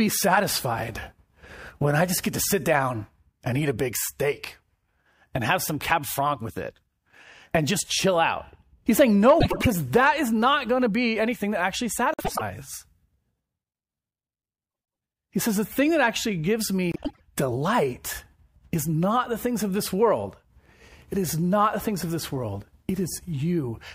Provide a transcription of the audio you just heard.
be satisfied when I just get to sit down and eat a big steak and have some cab franc with it and just chill out. He's saying no, because that is not going to be anything that actually satisfies. He says, the thing that actually gives me delight is not the things of this world. It is not the things of this world. It is you.